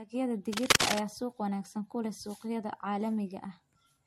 Dalagyada digirta ayaa suuq wanaagsan ku leh suuqyada caalamiga ah.